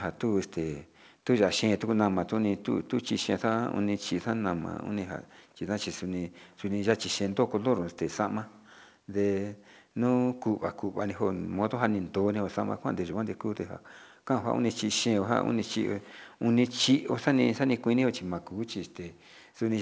nijan tuu tuu yaxhi tuu nama kunitu kunixhexa na oni xhian nama nijan chinaxhi njuni chuni na'a xheto color, este xama nde nuu kuva kuva nijon modo xanduni njama njan deyukuan nikujan kan joni xhi xhen kajoni chi uni xhin oxani kueni chimakuchi este xuni